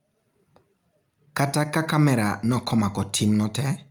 Kata ka kamera nokmako timno tee, picha ma bange notango